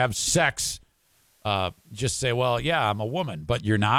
have sex. Uh, just say, well, yeah, I'm a woman, but you're not.